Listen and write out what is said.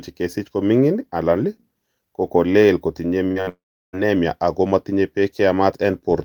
kesich komigin alan ko kolel kotinye miondap anaemia ago motinye pek cheyamat en porto.